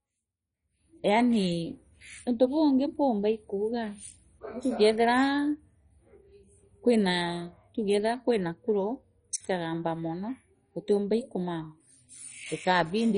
yaani untu bungi mpumba ikuuga kethira bwinaa tugeethira bwina kuru chikagaamba mono utiumba ii kumama ikabindi